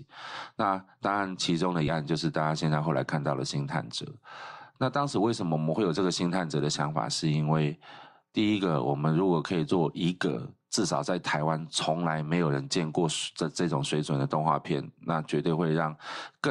那当然，其中的一案就是大家现在后来看到了《星探者》。那当时为什么我们会有这个《星探者》的想法？是因为第一个，我们如果可以做一个至少在台湾从来没有人见过的这种水准的动画片，那绝对会让